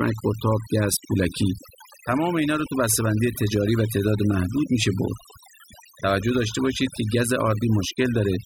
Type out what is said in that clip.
قطاب، گز، پولکی تمام اینا رو تو بسته‌بندی تجاری و تعداد محدود میشه برد. توجه داشته باشید که گز آردی مشکل داره